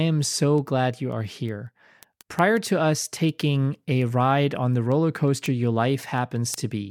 am so glad you are here. Prior to us taking a ride on the roller coaster your life happens to be,